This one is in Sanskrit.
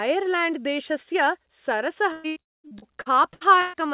ऐर्लेण्ड् देशस्य सरसहरितं दुःखापहारकम्